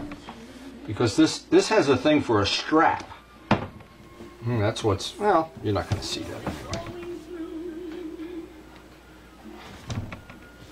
because this, this has a thing for a strap. Hmm, that's what's, well, you're not going to see that anyway.